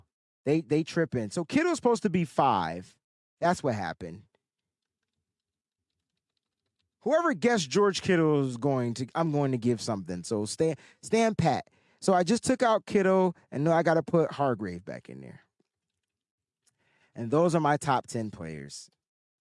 They they in So Kittle's supposed to be five. That's what happened. Whoever guessed George Kittle is going to, I'm going to give something. So stand stand pat. So I just took out Kittle, and now I got to put Hargrave back in there. And those are my top ten players.